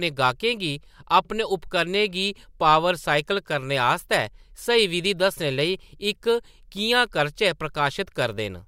गाह्‌‌कें गी अपने उपकरणें गी पावर साइकल करने आस्तै स्हेई विधी दस्सने लेई इक 'किʼयां-करचै' प्रकाशत करदे न।